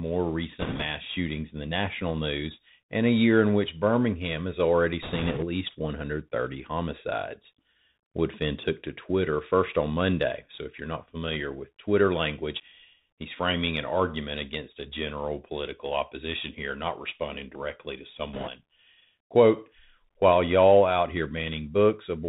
more recent mass shootings in the national news and a year in which Birmingham has already seen at least 130 homicides. Woodfin took to Twitter first on Monday, so if you're not familiar with Twitter language, he's framing an argument against a general political opposition here, not responding directly to someone. Quote, while y'all out here banning books,